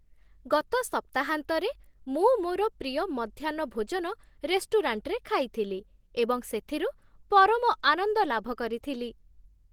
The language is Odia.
ଗତ ସପ୍ତାହାନ୍ତରେ ମୁଁ ମୋର ପ୍ରିୟ ମଧ୍ୟାହ୍ନ ଭୋଜନ ରେଷ୍ଟୁରାଣ୍ଟରେ ଖାଇଥିଲି, ଏବଂ ସେଥିରୁ ପରମ ଆନନ୍ଦ ଲାଭ କରିଥିଲି।